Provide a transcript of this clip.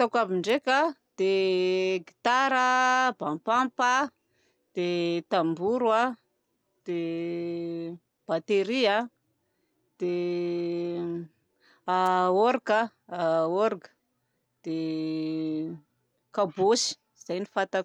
aby ndraika a dia gitara a, bampampa a, dia tamboro a, dia bateria a, dia orga, orga, dia kabôsy. Zay no fantako.